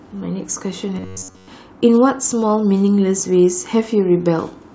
my next question is in what small meaningless ways have you rebelled